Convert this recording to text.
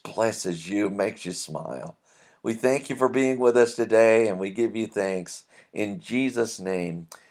blesses you, makes you smile. We thank you for being with us today and we give you thanks in Jesus' name.